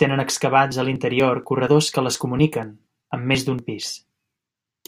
tenen excavats a l’interior corredors que les comuniquen, amb més d’un pis.